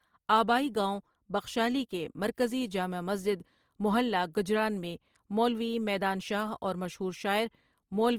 آبائی گاؤں بخشالی کے مرکزی جامع مسجدمحلہ گجران میں مولوی میدان شاہ اورمشہورشاعرمولوی